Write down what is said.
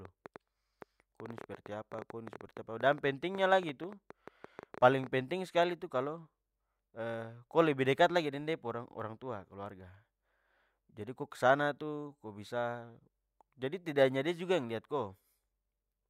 Ko ini sperti apa, ko ini sperti apa, dan pentingnya lagi tu, paling skali tu kalo apa ko lebih dekat lagi deng de punya orang tua, keluarga. Jadi ko kesana tu, ko bisa. Jadi tidak hanya de juga yang liat ko,